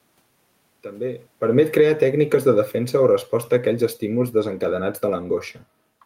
També, permet crear tècniques de defensa o resposta aquells estímuls desencadenants de l'angoixa.